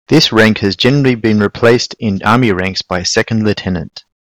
This rank has generally been replaced in Army ranks by Second lieutenant.